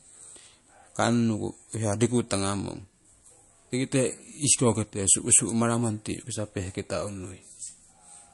kannuku hia riku tangamong tikite ihkokite su'su' maramong tii u'kisa pehkita unui